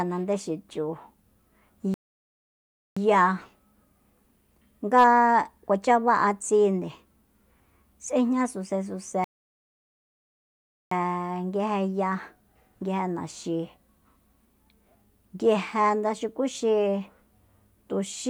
ndexichu ya nga kuacha ba'a tsinde s'ejña susesuse nguje ya nguije naxi nguije nda xukuxi tuxi